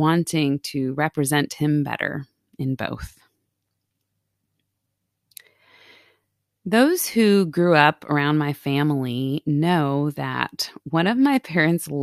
wanting to represent Him better in both. Those who grew up around my family know that one of my parents'